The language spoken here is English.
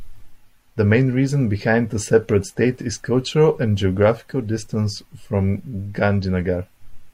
The main reason behind a separate state is cultural and geographical distance from Gandhinagar.